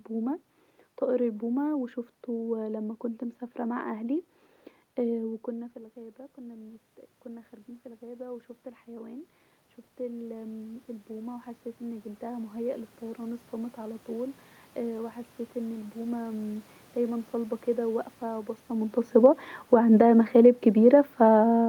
البومه طائر البومه وشوفته لما كنت مسافره مع أهلي اا وكنا في الغابه كنا خارجين في الغابه وشوفت الحيوان شوفت البومه وحسيت أن جلدها مهيئ للطيران الصامت علي طول وحسيت أن البومه دايما صلبه كدا وواقفه بصه منتصبه وعندها مخالب كبيره